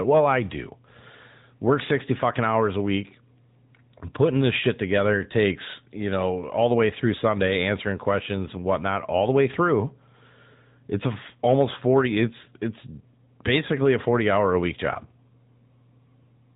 it. Well, I do. Work 60 fucking hours a week. Putting this shit together takes, you know, all the way through Sunday, answering questions and whatnot, all the way through. It's a f- almost 40, it's, it's basically a 40 hour a week job.